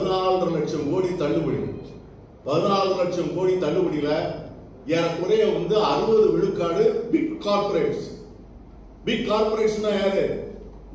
பதினாலரை லட்சம் கோடி தள்ளுபடி பதினாலு லட்சம் கோடி தள்ளுபடியில் ஏறக்குறைய வந்து அறுபது விழுக்காடு பிக் கார்பரேட்ஸ் பிக் கார்பரேட்ஸ்னா யாரு